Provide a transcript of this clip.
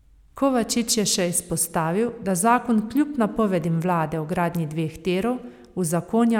Kovačič je še izpostavil, da zakon kljub napovedim vlade o gradnji dveh tirov, uzakonja